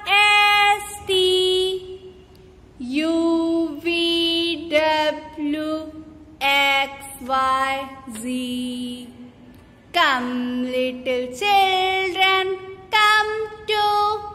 S T U V W X Y Z Come little children come to